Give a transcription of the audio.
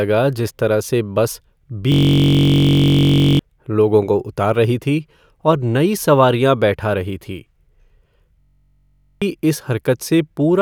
लगा जिस तरह से बस बीच लोगों को उतार रही थी और नई सवारियां बैठा रही थी। की इस हरकत से पूरा